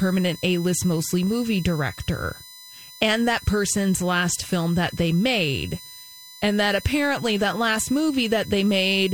permanent A list, mostly movie director, and that person's last film that they made. And that apparently, that last movie that they made,